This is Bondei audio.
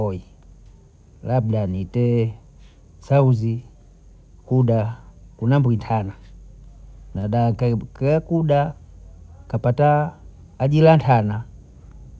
labda niite sauzi kuda kuna mbwitana, nadaa kaebu kea kuda kapata ajira tana,